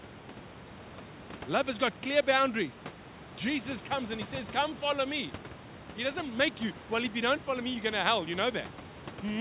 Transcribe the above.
Love has got clear boundaries. Jesus comes and he says, Come follow me. He doesn't make you, well, if you don't follow me, you're going to hell. You know that. hmm